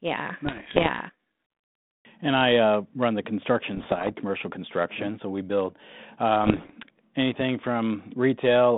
Yeah. Nice. Yeah and I uh, run the construction side, commercial construction. Mm-hmm. So we build um, anything from retail,